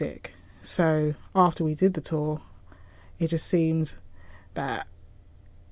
music. So after we did the tour, it just seemed that